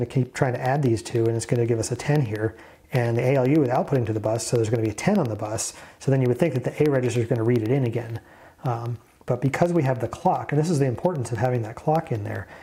to keep trying to add these two, and it's going to give us a 10 here. And the ALU is outputting to the bus, so there's going to be a 10 on the bus. So then you would think that the A register is going to read it in again. Um, but because we have the clock, and this is the importance of having that clock in there,